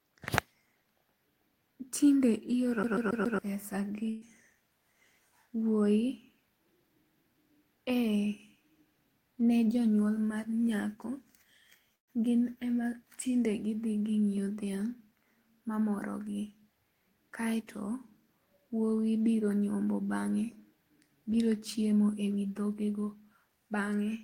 Tinde ioro pesa gi wuoyi e ne jonyuol mar nyako gin e ma tinde gi dhi gi ng'iewo dhiang' ma moro gi kaito wuoyi biro nyombo bang'e biro chiemo e wi dhoge go bang'e.